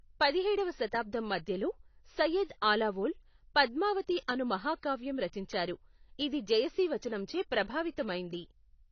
పదిహేడవ శతాబ్దం మధ్యలో సయ్యద్ ఆలాఓల్ పద్మావతి అను మహాకావ్యం రచించారు, ఇది జయసి వచనంచే ప్రభావితమైంది.